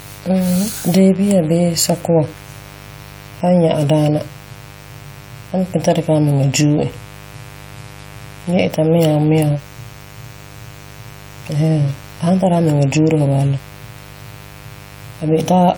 Mmm, deebia bii sakua san nyɛ adaana a ni kiŋɛ ta dikɛ la amiŋa due e gee ita miau miau ɛɛ hɛɛn. A san tara amiŋa duura fu bala la a mi ti